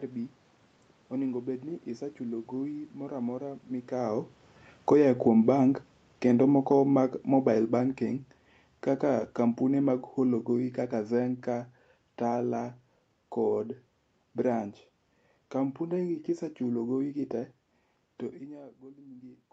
onego bedi ni isechulo gowi moro amora mikao koya kuom bank, kendo moko mag mobile banking kaka kampuni mag holo gowi kaka Tala, Zenka kod Branch. Kampundegi kise chulo gowigi tee to inyalo gol nyingi